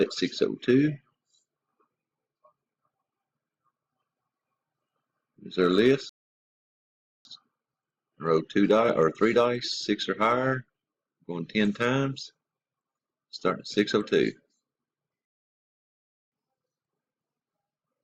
at 6.02. Is our list. Row two dice or three dice, six or higher, going 10 times, starting at 6.02.